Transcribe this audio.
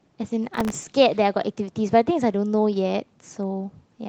as in I'm scare that got activities but I think I don't know yet so ya